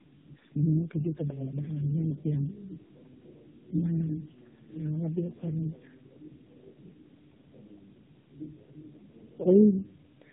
maran mon opiang oin